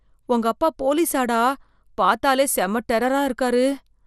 உங்க அப்பா போலீசாடா, பாத்தாலே செம டெரரா இருக்காரு.